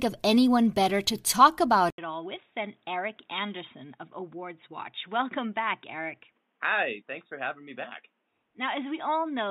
of anyone better to talk about it all with than Eric Anderson of Awards Watch. Welcome back, Eric. Hi, thanks for having me back. Now, as we all know,